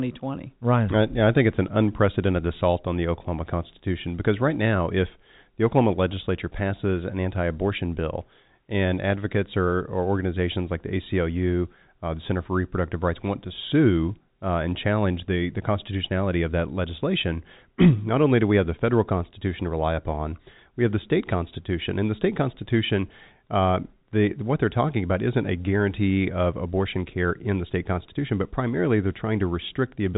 2020. Ryan. I, yeah, I think it's an unprecedented assault on the Oklahoma Constitution because right now, if the Oklahoma legislature passes an anti abortion bill and advocates or, or, organizations like the ACLU, uh, the Center for Reproductive Rights, want to sue uh, and challenge the, the constitutionality of that legislation, not only do we have the federal constitution to rely upon, we have the state constitution. And the state constitution uh, what they're talking about isn't a guarantee of abortion care in the state constitution, but primarily they're trying to restrict the